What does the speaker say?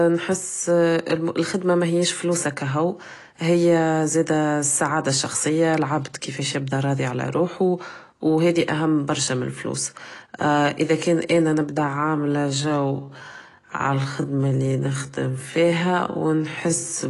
نحس الخدمة مش فلوس اكاهو هي زادة السعادة الشخصية العبد كيفاش يبدا راضي على روحو و هادي اهم برشا من الفلوس اذا كان انا نبدا عاملة جو عل خدمة اللي نخدم فيها و نحس